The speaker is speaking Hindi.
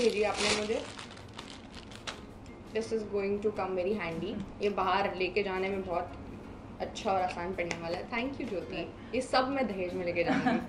भेजी आपने मुझे this is going to come very handy ये बाहर लेके जाने में बहुत अच्छा और आसान पड़ने वाला है थैंक यू ज्योति ये सब मैं दहेज में लेके हूँ